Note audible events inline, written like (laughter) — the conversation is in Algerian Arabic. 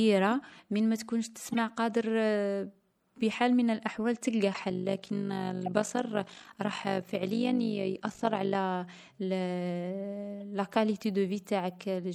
كبيرة. من ما تكونش تسمع قادر (hesitation) في حال من الأحوال تلقى حل، لكن البصر راح فعليا يـ يأثّر على (hesitation) الـ لا كاليتي دو في